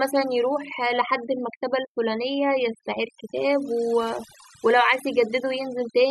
مثلا يروح لحد المكتبة الفلانية يستعير كتاب و... ولو عايز يجدده ينزل تاني